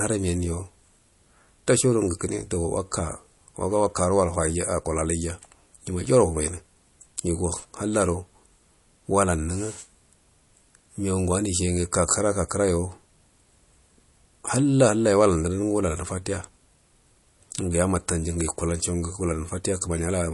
naramiyanyo nda shoda aga kure dau waka waga wakarə wal wai akulalaiya ima jauro wamainu yugo hallaro walannu nga migau ngu wanu isheniga ka kara ka bəra yo hallayo waladan nga waladan fatiya ngu namatuan ju ngu yukulansho wuladau fatiya kəmani ala